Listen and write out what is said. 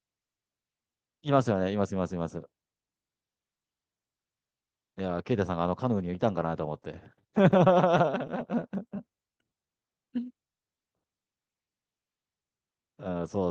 いますよね。います、います、います。いや、ケイタさんがあのカヌーにいたんかなと思って。うん、そ